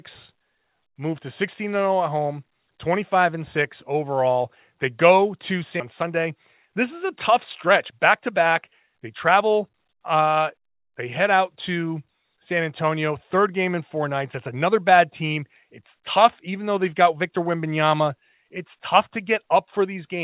move to 16 0 at home, 25 and 6 overall. They go to San on Sunday. This is a tough stretch, back to back. They travel, uh, they head out to San Antonio, third game in four nights. That's another bad team. It's tough, even though they've got Victor Wembanyama. It's tough to get up for these